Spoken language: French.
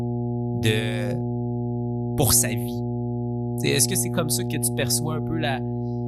de pour sa vie. Est-ce que c'est comme ça que tu perçois un peu la,